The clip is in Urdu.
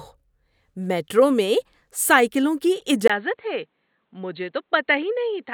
میٹرو میں سائیکلوں کی اجازت ہے۔ مجھے تو پتہ ہی نہیں تھا۔